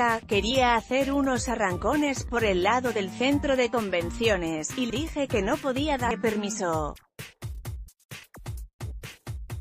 quería hacer unos arrancones por el lado del centro de convenciones, y le dije que no podía darle permiso.